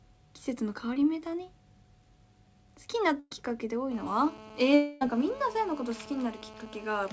季節の変わり目だね好きになったきっかけで多いのはえんかみんなさやのこと好きになるきっかけがバ